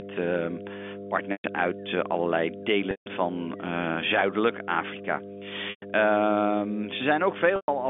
met ehm, partners uit allerlei delen van zuidelijk Afrika. Ehm, ze zijn ook veelal